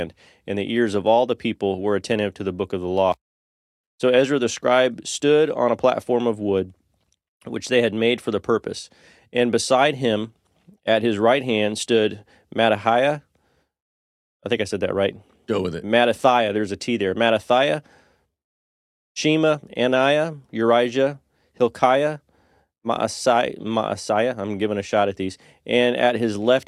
and the ears of all the people were attentive to the book of the law. So Ezra the scribe stood on a platform of wood, which they had made for the purpose, and beside him at his right hand stood Mattathiah. I think I said that right. Go with it. Mattathiah, There's a T there. Mattathiah, Shema, Ananiah, Urijah, Hilkiah, Maasai, Maasaiah. I'm giving a shot at these. And at his left